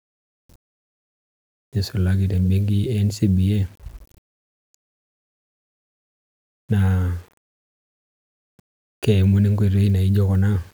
neisulaki tembenki e NCBA naa keimuni inkoitoi naijo kuna